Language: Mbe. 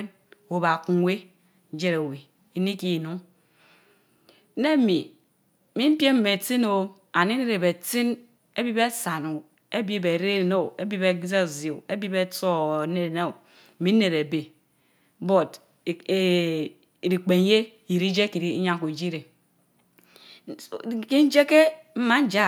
wo baa kun wéh jie ewèh inihi inunn. Ne mi, mi piem bétin o! and mi reh ri behtin behbi beh san onun ebi be re onor, behbi beh zé ezio, béh bi beh tsó eheh eneh o, mineri ebeh but, rihpen yie iréh ijie kii iyian kwe ijireh kin jie keh nma jia,